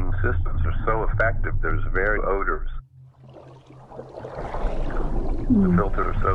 systems are so effective. There's very odors. Mm. The hmm. filters are so